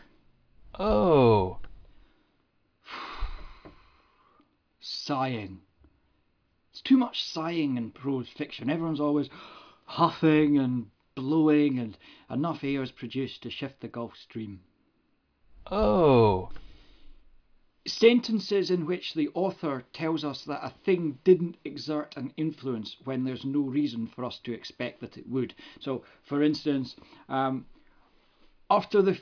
Oh. sighing. It's too much sighing in prose fiction. Everyone's always huffing and blowing, and enough air is produced to shift the Gulf Stream. Oh. Sentences in which the author tells us that a thing didn't exert an influence when there's no reason for us to expect that it would. So, for instance, um, after the